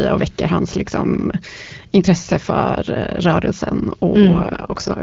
och väcker hans liksom, intresse för eh, rörelsen och mm. också